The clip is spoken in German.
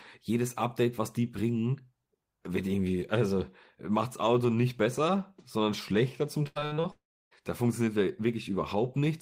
jedes Update, was die bringen, wird irgendwie, also macht's Auto nicht besser, sondern schlechter zum Teil noch. Da funktioniert wirklich überhaupt nichts.